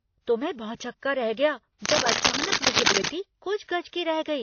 तो मैं भौचक्का रह गया जब अचानक विज़िबिलिटी कुछ गज की रह गई।